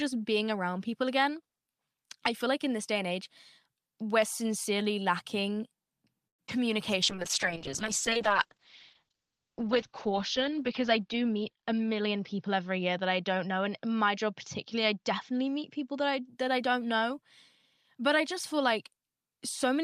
just being around people again, I feel like in this day and age, we're sincerely lacking communication with strangers. And I say that with caution because I do meet a million people every year that I don't know. And my job particularly, I definitely meet people that I that I don't know. But I just feel like so many